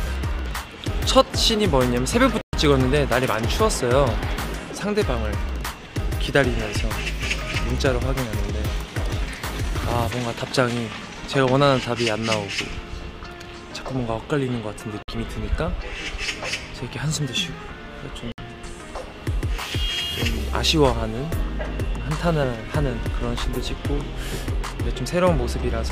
첫 신이 뭐였냐면 새벽부터 찍었는데 날이 많이 추웠어요. 상대방을 기다리면서 문자로 확인하는데 아 뭔가 답장이 제가 원하는 답이 안 나오고 자꾸 뭔가 엇갈리는 것 같은 느낌이 드니까 제 이렇게 한숨도 쉬고 좀좀 아쉬워하는 한탄을 하는 그런 신도 찍고 이제 좀 새로운 모습이라서